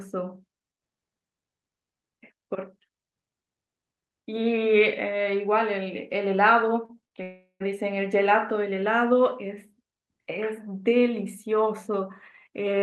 Por- Y eh, igual el, el helado, que dicen el gelato, el helado es, es delicioso.